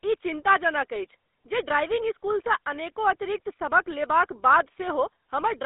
ई चिन्ताजनक अछि जे ड्राइविंग स्कूलसँ अनेको अतिरिक्त सबक लेबाक बाद सेहो हमर